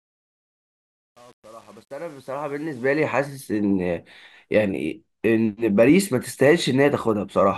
اه بصراحه بس انا بصراحه بالنسبه لي حاسس ان يعني ان باريس ما تستاهلش ان هي تاخدها بصراحه